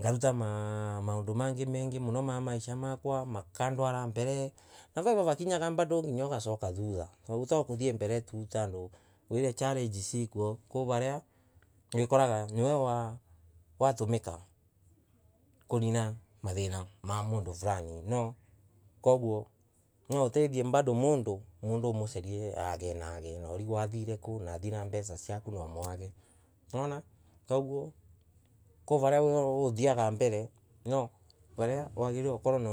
ngaruta maundu mengi mengi muno ma maisha makwa makandwara mbere na vevo vakinyanga ugacoka thutha. Twakuthie mbere tu. kwina challenge cikwo. Kwivana wikoraga niwe watumika kunina mathina mamundu fulani no koguo nwautethie bado mundu umucarie age na age na ungwe athie kuu na athire na mbeca ciaku naumwage. Nwora koguo kwi varia uthiaga mbere no vania wagirirwe gukorwo na